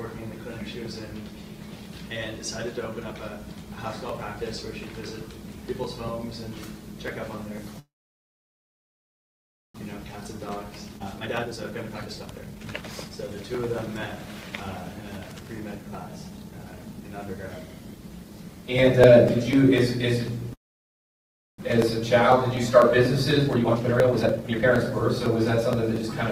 working in the clinic she was in and decided to open up a, house call practice where she'd visit people's homes and check up on their you know cats and dogs. Uh, my dad was a family practice doctor, so the two of them met uh, in a pre-med class uh, in undergrad. And uh, did you, is, is, as a child, did you start businesses? Were you entrepreneurial? Was that, I mean, your parents were, so was that something that just kind of seemed